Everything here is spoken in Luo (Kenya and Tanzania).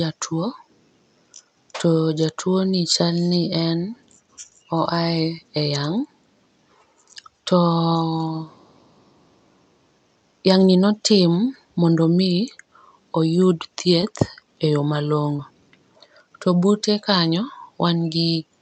jatuo to jatuo no chal ni oya e yang'. To yang' ni ne otim mondo mi oyud thieth e yo ma long'o. To bute kanyo wan gi